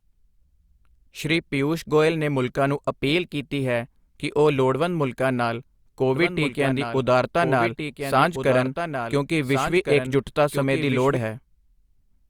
ਸ਼੍ਰੀ ਪੀਯੂਸ਼ ਗੋਇਲ ਨੇ ਮੁਲਕਾਂ ਨੂੰ ਅਪੀਲ ਕੀਤੀ ਹੈ ਕਿ ਉਹ ਲੋੜਵੰਦ ਮੁਲਕਾਂ ਨਾਲ ਕੋਵਿਡ ਟੀਕਿਆਂ ਦੀ ਉਦਾਰਤਾ ਨਾਲ ਸਾਂਝ ਕਰਨ ਕਿਉਂਕਿ ਵਿਸ਼ਵੀ ਇਕਜੁੱਟਤਾ ਸਮੇਂ ਦੀ ਲੋੜ ਹੈ